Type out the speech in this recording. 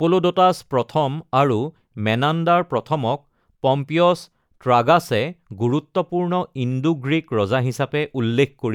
এপোলোডোটাছ প্ৰথম আৰু মেনাণ্ডাৰ প্ৰথম-ক পম্পিয়ছ ট্ৰাগাছে গুৰুত্বপূৰ্ণ ইণ্ডো-গ্ৰীক ৰজা হিচাপে উল্লেখ